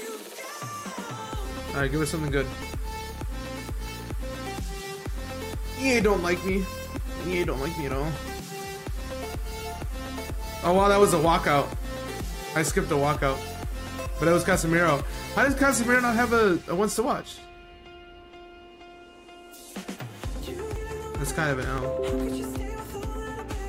Alright, give us something good. EA don't like me. EA don't like me at all. Oh wow, that was a walkout. I skipped a walkout. But it was Casemiro. How does Casemiro not have a, a once to watch? That's kind of an L.